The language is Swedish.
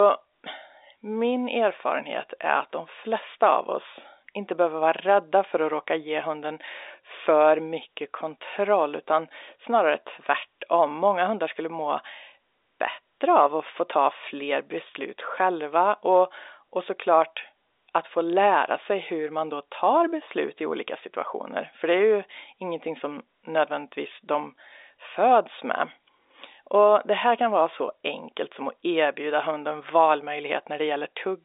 min erfarenhet är att de flesta av oss inte behöver vara rädda för att råka ge hunden för mycket kontroll, utan snarare tvärtom. Många hundar skulle må bättre av att få ta fler beslut själva och, och såklart att få lära sig hur man då tar beslut i olika situationer. För det är ju ingenting som nödvändigtvis de föds med. Och det här kan vara så enkelt som att erbjuda hunden valmöjlighet när det gäller